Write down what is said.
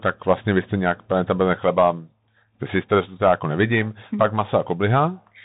tak vlastně vy jste nějak tam bez chleba ty sister to jako nevidím. Mhm. Pak maso a kobliha?